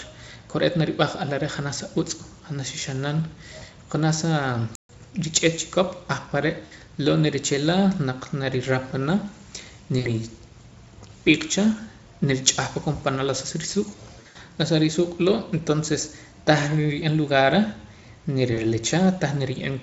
kore'eet narib'eja la are' janaj sa utz' janaj sa xanan janaj sa rich'eet chikop ahpare' loo' nirichila naq nariropana nirib'iiq cha nirich'ahpa koon panaa' la si risuuq' la si risuuq' loo' entonces tah riye'em lugar reh nirili cha tah riye'eem